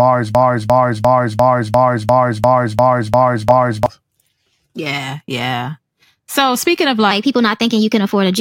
else. Yeah, yeah. So speaking of like people not thinking you can afford a